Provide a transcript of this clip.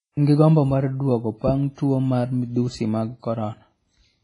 En gi gombo mar duogo bang' tuo mar madhusi mag Corona.